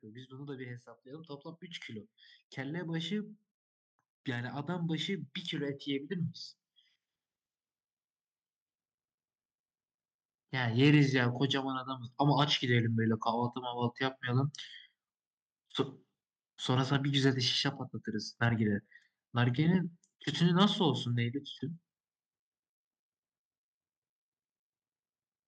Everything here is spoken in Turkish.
Biz bunu da bir hesaplayalım. Toplam 3 kilo. Kelle başı yani adam başı bir kilo et yiyebilir miyiz? Yani yeriz ya kocaman adamız. Ama aç gidelim böyle kahvaltı mahvaltı yapmayalım. So sonra sana bir güzel de şişe patlatırız nargile. Nargilenin tütünü nasıl olsun neydi tütün?